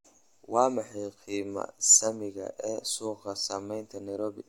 Waa maxay qiimaha saamiga ee suuqa saamiyada nairobi?